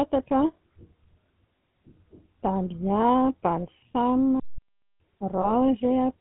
fantatro a: dalia, balsame, rose a,